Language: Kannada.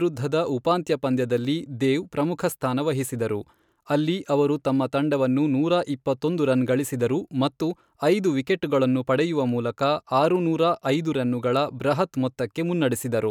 ವಿರುದ್ಧದ ಉಪಾಂತ್ಯ ಪಂದ್ಯದಲ್ಲಿ ದೇವ್ ಪ್ರಮುಖ ಸ್ಥಾನ ವಹಿಸಿದರು, ಅಲ್ಲಿ ಅವರು ತಮ್ಮ ತಂಡವನ್ನು ನೂರಾ ಇಪ್ಪತ್ತೊಂದು ರನ್ ಗಳಿಸಿದರು ಮತ್ತು ಐದು ವಿಕೆಟುಗಳನ್ನು ಪಡೆಯುವ ಮೂಲಕ ಆರುನೂರಾ ಐದು ರನ್ನುಗಳ ಬೃಹತ್ ಮೊತ್ತಕ್ಕೆ ಮುನ್ನಡೆಸಿದರು.